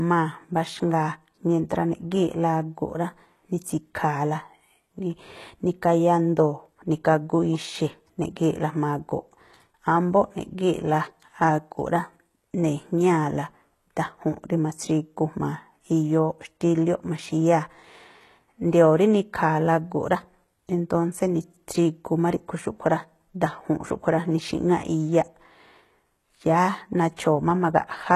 mbáxngaa, mientra ne̱ꞌgíi̱ꞌla agu̱ꞌ rá, ni̱tsi̱kha̱a̱la, nikáyá ndo̱o̱, nikágú ixi̱, ne̱ꞌgíi̱ꞌla jma̱a agu̱ꞌ. Ámbóꞌ ne̱ꞌgíi̱ꞌla agu̱ꞌ rá, ne̱jñáa̱la daan a̱ju̱nꞌ rí ma̱tsrigu jma̱a iyooꞌ xtílióꞌ ma̱xíyáa̱. Nde̱yo̱o̱ rí nikha̱a̱la agu̱ꞌ ra, entónsé ni̱tsrigu má ríꞌkhui̱ xúꞌkhui̱ rá daan a̱ju̱nꞌ xúꞌkhui̱ rá. ni̱xi̱ꞌŋáꞌ iyaꞌ, yáá nacho̱o̱ má ma̱gaꞌjá